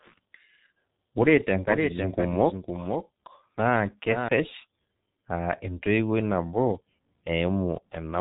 ore te nkatitin kumok naa kesesh aa entowoi nabo eimu ena